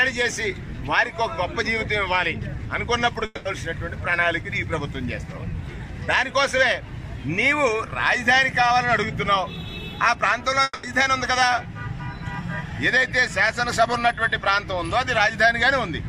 చేసి వారికి ఒక గొప్ప జీవితం ఇవ్వాలి అనుకున్నప్పుడు కావలసినటువంటి ప్రణాళికను ఈ ప్రభుత్వం చేస్తాం దానికోసమే నీవు రాజధాని కావాలని అడుగుతున్నావు ఆ ప్రాంతంలో రాజధాని ఉంది కదా ఏదైతే శాసనసభ ఉన్నటువంటి ప్రాంతం ఉందో అది రాజధానిగానే ఉంది